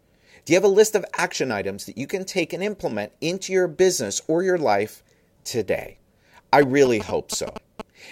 Do you have a list of action items that you can take and implement into your business or your life today? I really hope so.